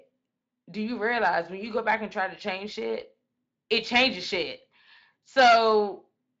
Do you realize when you go back and try to change shit, it changes shit. So